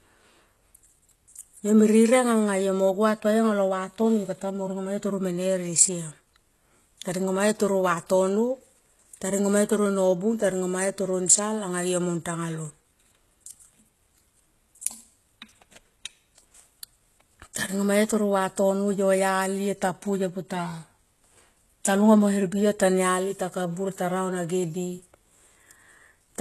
Yo me rireng anga yo mo gua tua yo anga lo vatono yo katamui mo ringo mayo toro mene rie siam. Ta ringo ma yo roto vatono ta ringo ma yo to nobung taringo ma yo nsal anga yo mo tanga lon. Ta ringo ma yo toro vatoro yo yali yo ta pu yo puta ta lunga mo hermbi yo tania li takabur ta raun age di ta